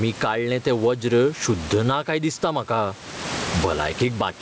आमी काडलें तें वज्र शुद्ध ना काय दिसता म्हाका. भलायकेक